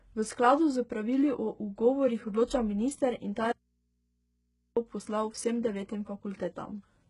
V skladu s pravili o ugovorih odloča minister in ta poslal vsem devetim fakultetam.